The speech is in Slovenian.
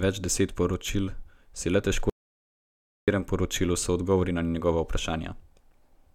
več deset poročil, si le težko katerem poročilu so odgovori na njegova vprašanja.